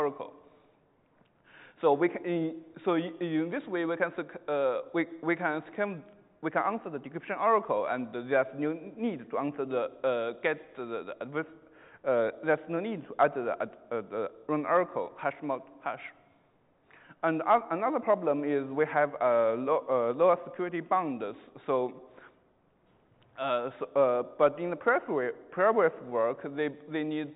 oracle. So we can, in, so in this way we can uh, we we can skim we can answer the decryption oracle, and there's no need to answer the uh, get the, the adverse. Uh, there's no need to add the, uh, the run oracle hash mod hash. And another problem is we have low, uh, lower security bounds. So uh, so, uh, but in the previous work, they, they need